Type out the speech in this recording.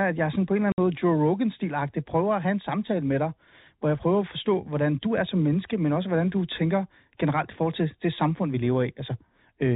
at jeg sådan på en eller anden måde Joe Rogan-stilagtigt prøver at have en samtale med dig, hvor jeg prøver at forstå, hvordan du er som menneske, men også hvordan du tænker generelt i forhold til det samfund, vi lever i, altså, øh,